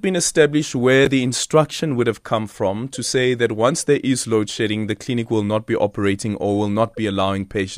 been established where the instruction would have come from to say that once there is load shedding, the clinic will not be operating or will not be allowing patients